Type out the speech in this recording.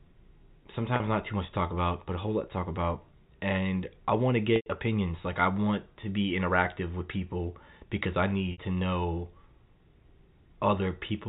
Sometimes not too much to talk about, but a whole lot to talk about. And I want to get opinions. Like I want to be interactive with people because I need to know other people's